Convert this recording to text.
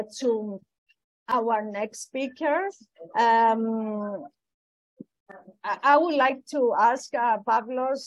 to our next speaker. Um, I would like to ask uh, Pavlos